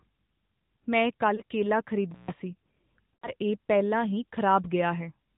ਮੈਂ ਕੱਲ੍ਹ ਕੇਲਾ ਖ਼ਰੀਦਿਆ ਸੀ ਇਹ ਪਹਿਲਾਂ ਹੀ ਖ਼ਰਾਬ ਗਿਆ ਹੈ।